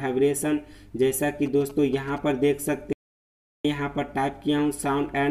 vibration जैसा कि दोस्तों यहाँ पर देख सकते यहाँ पर टाइप किया हूँ साउंड एंड